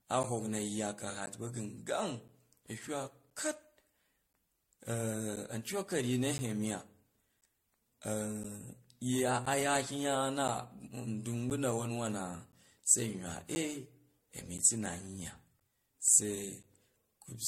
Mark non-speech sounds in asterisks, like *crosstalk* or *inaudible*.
a hok na yya ka̱hat ba̱gumgang a̱ hywa kat *hesitation* a a̱ntyok ka̱ryyi nehemiah, yi ya aya kyung ya ndung bu̱ na̱won wan na se n hywa a, a̱mi zu na nyya, se ku